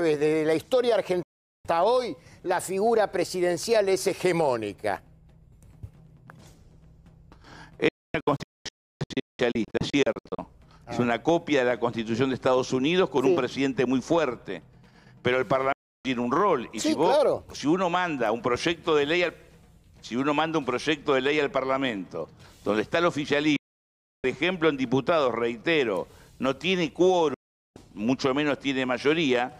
sabés, desde la historia argentina hasta hoy, la figura presidencial es hegemónica. Es una constitución presidencialista, cierto. Es una copia de la Constitución de Estados Unidos con un presidente muy fuerte. Pero el Parlamento tiene un rol. Y si, uno manda un proyecto de ley si uno manda un proyecto de ley al Parlamento, donde está el oficialismo, ejemplo en diputados, reitero, no tiene quórum, mucho menos tiene mayoría,